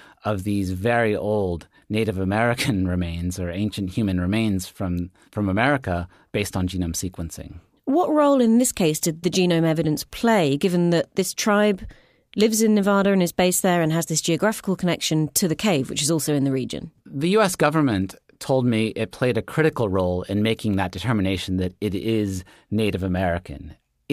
of these very old Native American remains or ancient human remains from, from America based on genome sequencing? What role in this case did the genome evidence play, given that this tribe lives in Nevada and is based there and has this geographical connection to the cave, which is also in the region? The US government told me it played a critical role in making that determination that it is Native American. You